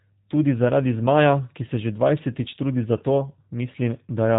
Tudi zaradi Zmaja, ki se že dvajsetič trudi za to, mislim, da ja.